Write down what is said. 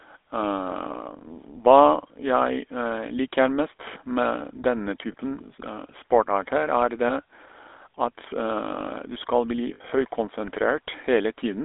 Hva jeg liker mest med denne typen s sportarter, er det at du skal bli høykonsentrert hele tiden.